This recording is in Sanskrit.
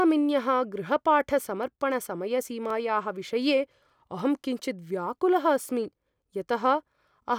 आगामिन्यः गृहपाठसमर्पणसमयसीमायाः विषये अहं किञ्चिद् व्याकुलः अस्मि, यतः